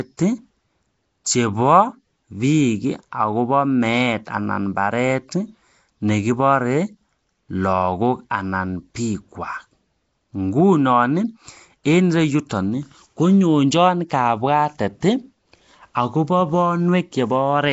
akobo bik akobo meet ako baret ab lakok anan ko bik kwaak en Yiu konyonjono kabwatet akobo banwek ab oret